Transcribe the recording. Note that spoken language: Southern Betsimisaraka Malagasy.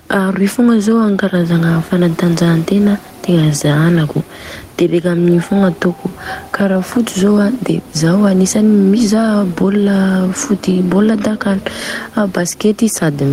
A roy fogna zô an karazagna fanatanjahantena tegna zahanako de raka amin io fogna atôko. Kara Foot zô an de zaho agnisany mizaha bôl foot bôl dakana fa basket sady